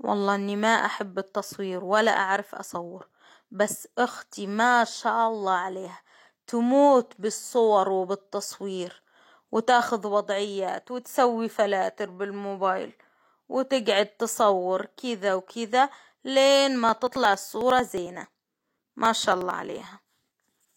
والله إني ما أحب التصوير ولا أعرف أصور، بس أختي ما شاء الله عليها، تموت بالصور وبالتصوير، وتاخذ وضعيات وتسوي فلاتر بالموبايل، وتقعد تصور كذا وكذا، لين ما تطلع الصورة زينة، ماشاء الله عليها